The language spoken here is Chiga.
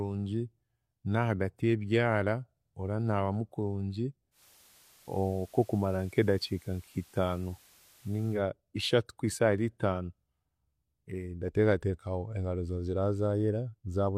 kurungi n'ahaagati y'ebyara oranaabamu kurungi nk'okumara nk'edaakiika nk'itaano ninga ishatu kuhisa ahari itaano, ndateekateeka aho engaro zaawe ziraba zaayera zaabonera